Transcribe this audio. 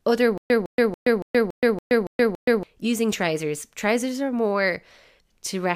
Otherwise, using trousers. Trousers are more to